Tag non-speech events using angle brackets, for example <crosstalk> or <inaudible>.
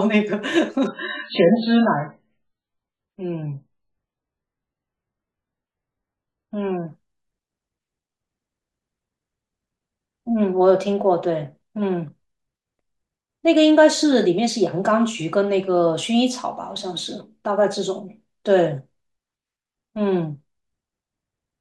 那个 <laughs> 全脂奶。嗯嗯嗯，我有听过，对，嗯，那个应该是里面是洋甘菊跟那个薰衣草吧，好像是，大概这种。对，嗯。